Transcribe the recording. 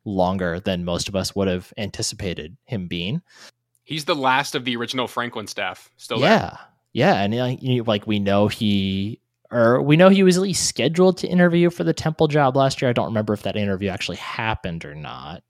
longer than most of us would have anticipated him being. He's the last of the original Franklin staff still yeah. There. Yeah. And uh, like we know he or we know he was at least scheduled to interview for the Temple job last year. I don't remember if that interview actually happened or not.